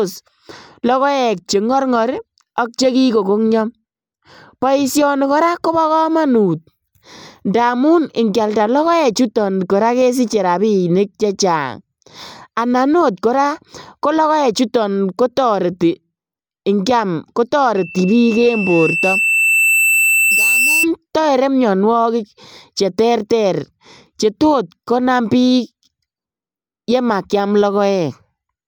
logoek chengorngor ak chekikokongio, boisioni koraa kobokomonut ndamun ikialda logoechuton koraa kesiche rabinik chechang anan oot koraa kologoechuton kotoreti inkiam kotoreti bik en borto ngamun tere mionuokik cheterter chetot konam bik yemakiam logoek.